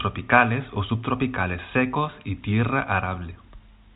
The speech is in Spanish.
tropicales o subtropicales secos y tierra arable.